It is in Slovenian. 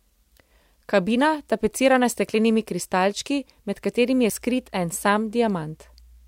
Kabina, tapecirana s steklenimi kristalčki, med katerimi skrit en sam diamant.